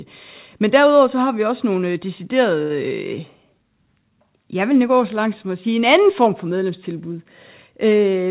Men derudover så har vi også nogle øh, deciderede, øh, jeg vil ikke gå så langt som at sige, en anden form for medlemstilbud. Øh,